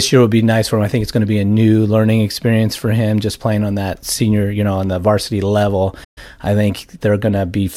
this year will be nice for him. I think it's going to be a new learning experience for him, just playing on that senior, you know, on the varsity level. I think they're going to be